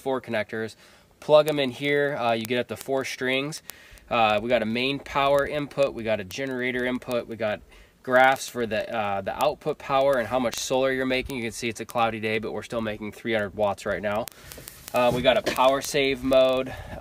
connectors. Plug them in here, uh, you get up to four strings. Uh, we got a main power input, we got a generator input, we got graphs for the, uh, the output power and how much solar you're making. You can see it's a cloudy day, but we're still making 300 watts right now. Uh, we got a power save mode,